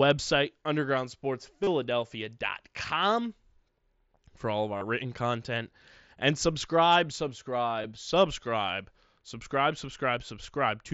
website, undergroundsportsphiladelphia.com, for all of our written content. And subscribe, subscribe, subscribe, subscribe, subscribe, subscribe to